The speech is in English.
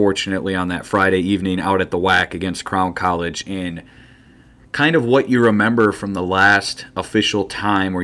unfortunately, on that Friday evening out at the WAC against Crown College, in kind of what you remember from the last official time where